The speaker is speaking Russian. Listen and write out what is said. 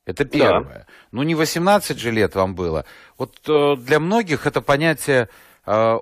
Это первое. Да. Ну, не 18 же лет вам было. Вот э, для многих это понятие э,